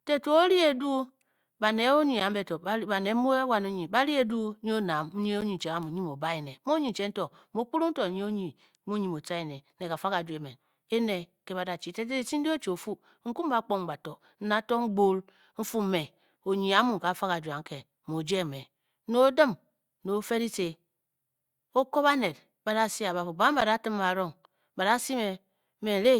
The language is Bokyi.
Tete o-ri eduu, banet mu wan onyinyi ba-ri eduu nyi oned amu nyi onyincheng amu mu mu o-ba ene. onyinchang to mu o-kpurung to mu onyinyi mu nyi mu o-tca ene kafa kajuu emem. e ne nke bodachi tete dyici ndyi o-chi o-fu, n-ku m-ba kpong bato n-da tong gbul n-fu me onyinyi amu ka fa kajuu anke mu o-jeng mme. Ne o-dim, ne o-fe dyici, o-ke ng bannet o-fu ba ng ba-da tim a arung ba da si me, me n-ri